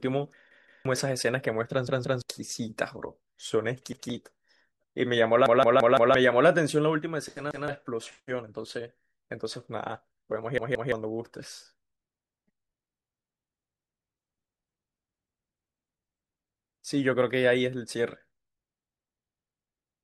último, el último, esas escenas que muestran son exquisitas, bro. Son exquisitas. Y me llamó la atención, me llamó la atención la última escena de la explosión. Entonces, entonces nada, podemos ir a verla cuando gustes. Sí, yo creo que ahí es el cierre.